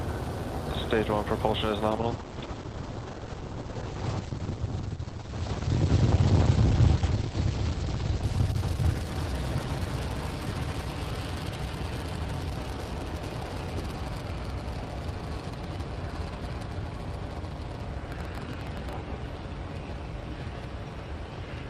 Stage 1 propulsion is nominal.